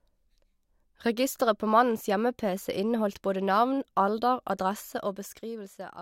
Registeret på mannens hjemme-pc inneholdt både navn, alder, adresse og beskrivelse